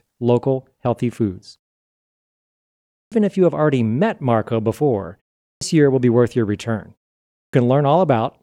local, healthy foods. Even if you have already met Marco before, this year will be worth your return. can learn all about